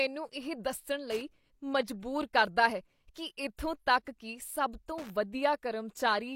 ਮੈਨੂੰ ਇਹ ਦੱਸਣ ਲਈ ਮਜ਼ਬੂਰ ਕਰਦਾ ਹੈ ਕੀ ਇੱਥੋਂ ਤੱਕ ਕੀ ਸਭ ਤੋਂ ਵਧੀਆ ਕਰਮਚਾਰੀ